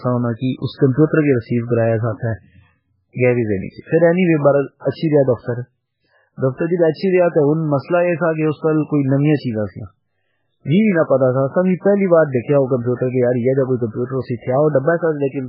اسا انا کی اس کمپیوٹر کی رسیو کرایا سا اتھہ، گیریزن اچ۔ فر اینی وےاچھی ریا دفتر ،دفتر جسلہ اچھی ریا تہ مسئلہ اے سا کہ اس نال کوئی نویا چیزاں سیا می وی نا پتا سا۔ اسا وی پہلی وار دیکھیا کہ اییہ جا یار کمپیوٹر ہوسی تھیا او ڈبا سا لیکن